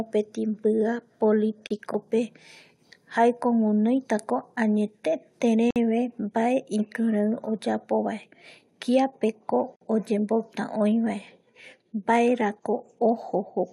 mopeti mbia políticope jaeko guinoitako añetetereve mbae ikirei oyapovae kiapeko oyemboita oïvae, mbaerako ojo